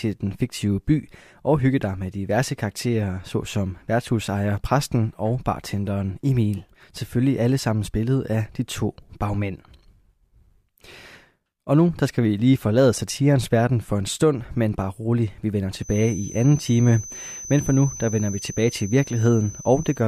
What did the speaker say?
til den fiktive by og hygge dig med diverse karakterer, såsom værtshusejer Præsten og bartenderen Emil. Selvfølgelig alle sammen spillet af de to bagmænd. Og nu der skal vi lige forlade satirens verden for en stund, men bare rolig, vi vender tilbage i anden time. Men for nu, der vender vi tilbage til virkeligheden, og det gør